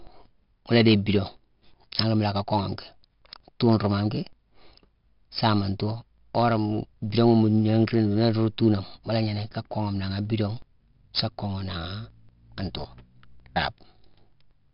mu la déye bidon, nanghna mu lacka konghame ki, thuurumanime saama an too. Worama bidoma mu nanghrini, nii rune tuuname, mu la gnéname ki, ka kooghame nangha abidongh sa goghé nangha an too thaape.